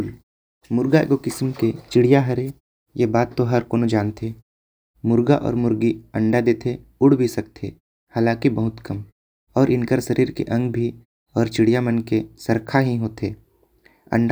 मुर्गा एगो किस्म के चिड़िया हैवे ए बात तो हर कोनो जानते मुर्गा आऊ। मुर्गी अंडा देते आऊ उड़ भी सकते हालांकि बहुत कम आऊ। इनकर शरीर के अंग भी आऊ चिड़िया मन के सरकाही होते। अंडा